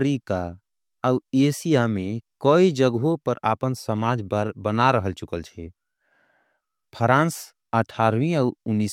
अफ्रीका और एशिया में कई जगह अपन सम्राज्य। बनाल रहल छे अठारह और उन्नीसवीं